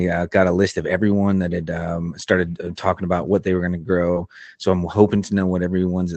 uh, got a list of everyone that had um, started uh, talking about what they were going to grow. So I'm hoping to know what everyone's